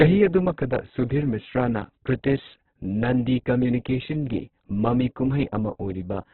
ꯆꯍꯤ ꯑꯗꯨꯃꯛꯇꯗ ꯁꯨꯙꯤꯔ ꯃꯤꯁ꯭ꯔꯥꯅ ꯄ꯭ꯔꯤꯇꯤꯁ ꯅꯟꯗꯤ ꯀꯃꯨꯅꯤꯀꯦꯁꯟꯒꯤ ꯃꯃꯤ ꯀꯨꯝꯍꯩ ꯑꯃ ꯑꯣꯏꯔꯤꯕ